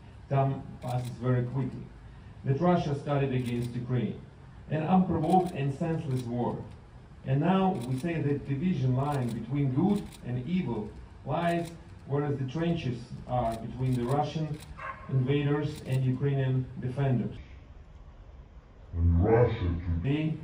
Time passes very quickly. That Russia started against Ukraine, an unprovoked and senseless war. And now we say that division line between good and evil lies whereas the trenches are between the Russian invaders and Ukrainian defenders. And Russia today